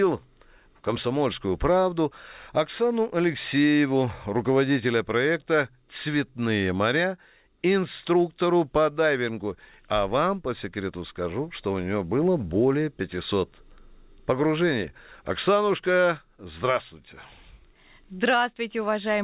«Комсомольскую правду» Оксану Алексееву, руководителя проекта «Цветные моря», инструктору по дайвингу. А вам по секрету скажу, что у нее было более 500 погружений. Оксанушка, здравствуйте. Здравствуйте, уважаемые